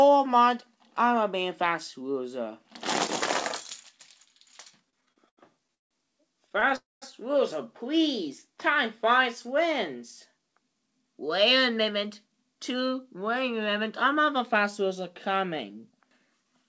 All my, I remain fast loser. Fast loser, please. Time flies wins. Wait a minute. Two, wait a minute. a fast loser coming.